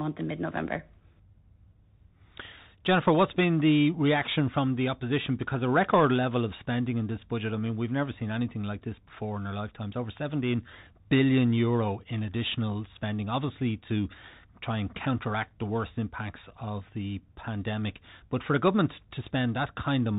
month in mid november Jennifer, what's been the reaction from the opposition? Because a record level of spending in this budget, I mean, we've never seen anything like this before in our lifetimes. Over 17 billion euro in additional spending, obviously to try and counteract the worst impacts of the pandemic. But for a government to spend that kind of